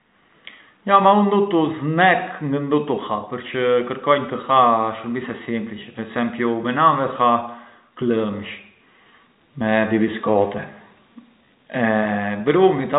Jinari ë tëtim, ë i pari muaj i vitit, jinari mënd jetë i bardh o mënd jetë i zi, mënd jetë i bardhë n ara